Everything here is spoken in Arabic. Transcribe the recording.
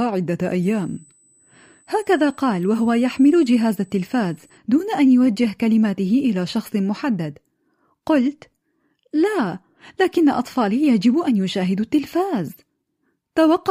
عدة أيام. هكذا قال وهو يحمل جهاز التلفاز دون أن يوجه كلماته إلى شخص محدد. قلت: لا، لكن أطفالي يجب أن يشاهدوا التلفاز. توقف